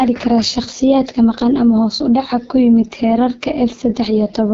karaa shakhsiyaadka maqan ama hoos u dhac ku yimid heerarka F sedex iyo toban.